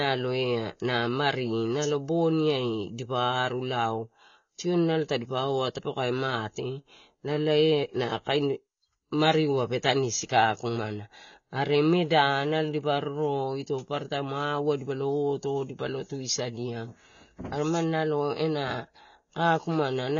na nalo ea na mari nalo boniai dipa aru lao, tioni nalo tadipaua, ta dipa mate, elae nalo ena kain maria ua pe tanisi, kakumana, are mida nalo dipa roro, ito papara taim auai dipole oto, dipole tusadia. Are imani ela na kakumana